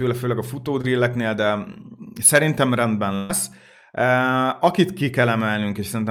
tőle, főleg a futódrilleknél, de szerintem rendben lesz. Uh, akit ki kell emelnünk, és szerintem